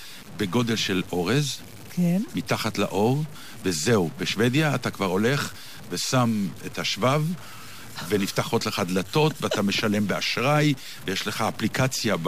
בגודל של אורז. כן. מתחת לאור, וזהו. בשוודיה אתה כבר הולך ושם את השבב. ונפתחות לך דלתות, ואתה משלם באשראי, ויש לך אפליקציה ב,